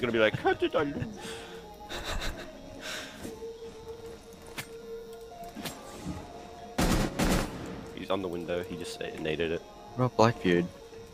gonna be like, how did I lose? he's on the window. He just needed it. Rob Blackbeard.